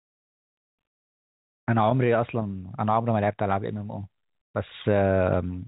انا عمري اصلا انا عمري ما لعبت العاب ام ام او بس آم،